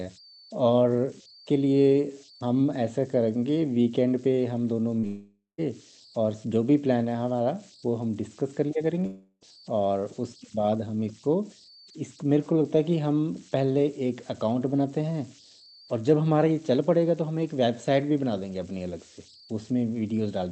है और के लिए हम ऐसा करेंगे वीकेंड पे हम दोनों मिल और जो भी प्लान है हमारा वो हम डिस्कस कर लिया करेंगे और उसके बाद हम इसको इस मेरे को लगता है कि हम पहले एक अकाउंट बनाते हैं और जब हमारा ये चल पड़ेगा तो हम एक वेबसाइट भी बना देंगे अपनी अलग से उसमें वीडियोस डाल